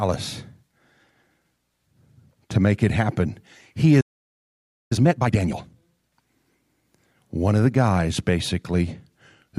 palace to make it happen. He is met by Daniel, one of the guys basically